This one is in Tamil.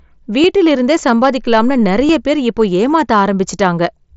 வீட்டிலிருந்தே சம்பாதிக்கலாம்னு நிறைய பேர் இப்போ ஏமாத்த ஆரம்பிச்சிட்டாங்க.